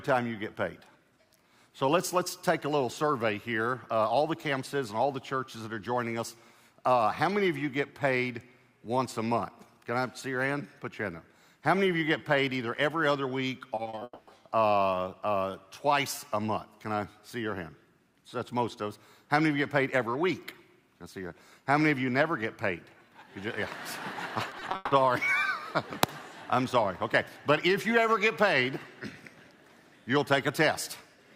time you get paid. So let's, let's take a little survey here. Uh, all the campuses and all the churches that are joining us, uh, how many of you get paid once a month? Can I see your hand? Put your hand up. How many of you get paid either every other week or uh, uh twice a month? Can I see your hand? So that's most of us. How many of you get paid every week? Can I see your How many of you never get paid? You, yeah. I'm sorry. I'm sorry. Okay. But if you ever get paid, you'll take a test.